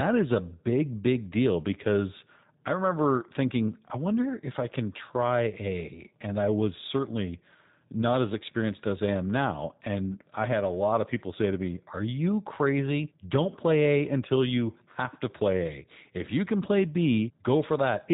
that is a big big deal because I remember thinking, I wonder if I can try A. And I was certainly not as experienced as I am now. And I had a lot of people say to me, Are you crazy? Don't play A until you have to play A. If you can play B, go for that.